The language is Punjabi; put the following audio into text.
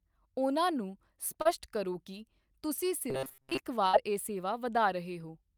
ਉਹਨਾਂ ਨੂੰ ਸਪਸ਼ਟ ਕਰੋ ਕਿ ਤੁਸੀਂ ਸਿਰਫ਼ ਇੱਕ ਵਾਰ ਇਹ ਸੇਵਾ ਵਧਾ ਰਹੇ ਹੋ।